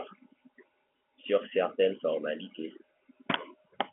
sur certaines formalités.